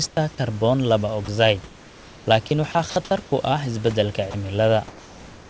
kaarboon laba ogsaydh, laakiin waxaa khatar ku ah isbeddelka cimilada.